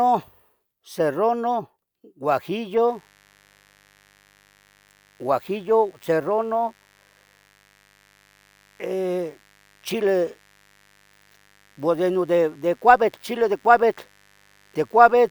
serrano, huajillo, huajillo, serrano, uo chile de couetl, chile de couetl